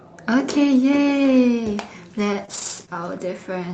okay !yay! that's our difference